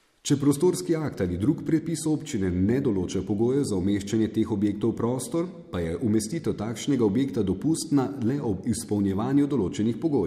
Če prostorski akt ali drug predpis občine ne določa pogojev za umeščanje teh objektov v prostor, pa je umestitev takšnega objekta dopustna le ob izpolnjevanju določenih pogojev.